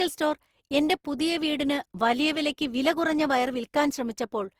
store എന്‍റെ പുതിയ വീടിന് വലിയ വിലയ്ക്ക് വിലകുറഞ്ഞ വയർ വിൽക്കാൻ ശ്രമിച്ചപ്പോൾ